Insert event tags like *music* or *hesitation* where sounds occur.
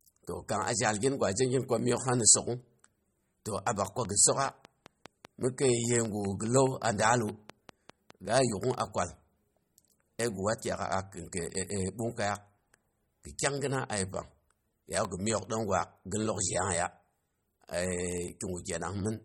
to kang a zhall gin gwa zhegin ko miok pang ni sok'ung. To a bak ko gi sok'a, mi kəiyega gi lau, a daalu, ga yuk'ung a kwal əi gi wat kyaak'a a kin kəi *hesitation* ɓungkaiyaak gi kyangina aye pang ya gi miok, donggwaak gin lok zheyongyeya *hesitation* kigu kenang mɨn